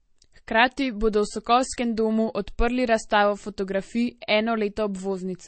Hkrati bodo v Sokolskem domu odprli razstavo fotografij Eno leto obvoznice.